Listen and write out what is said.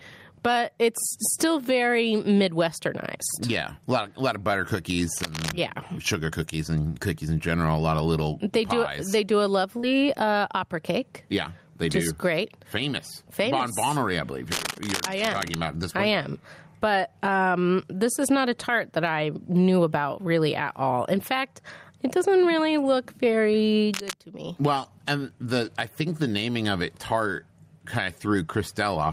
but it's still very midwesternized. Yeah, a lot of a lot of butter cookies and yeah, sugar cookies and cookies in general. A lot of little they pies. do they do a lovely uh, opera cake. Yeah, they do. great, famous, famous BonBonerie. I believe you're you're I am. talking about this. One. I am. But um, this is not a tart that I knew about really at all. In fact, it doesn't really look very good to me. Well, and the I think the naming of it tart kind of threw Crystelle off